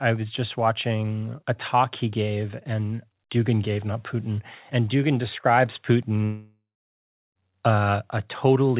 I was just watching a talk he gave, and Dugin gave, not Putin. And Dugin describes Putin uh, a totally